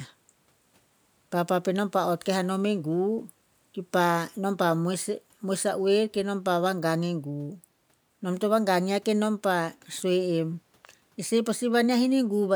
ya. Papa penom pa ott kahi anom e gu kipa, nompa moes- moes a oer kenom pa vagang e gu. Nom to vagang ya kenom pa sue em, e se pasi vaneha e gu